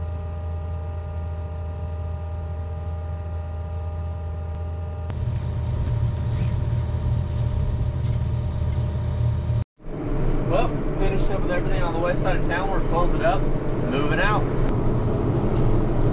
up with everything on the west side of town. We're folded up, moving out.